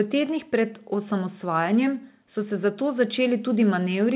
V tednih pred osamosvajanjem so se zato začeli tudi manevri